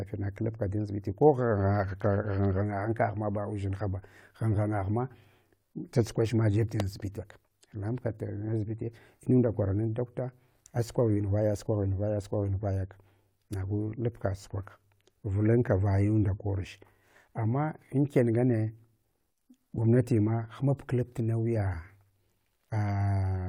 lafiyana klapka don zibiti, ghaghanga ghan kaghma ba uʒimhaba ghanghanga ma tsat kwaohma jeb danzibiti ka langabka tan ʒibitibiye munda kwaran nan doctor, asukwa ghuen vaya asukwa ghuen vaya, asukwa ghuen vayaka. Vulunka vayunda korch. Ama ankan nge gwamnati ma hamab klab tu nauyiya